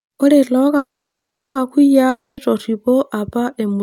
Ore lookakuyiaa netoripo apa